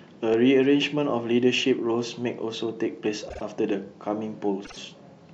A rearrangement of leadership roles may also take place after the coming polls